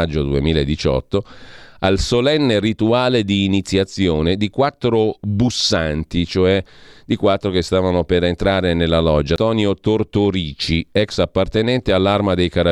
maggio 2018 al solenne rituale di iniziazione di quattro bussanti, cioè di quattro che stavano per entrare nella loggia, Antonio Tortorici, ex appartenente all'arma dei